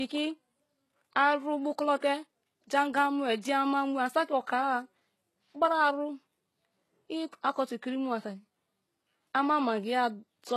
piki aru bukulo te janga mu e jan ama mu-e an' sake oko-a bara aru i barkoti kiri mu 'a saki ama mangi-a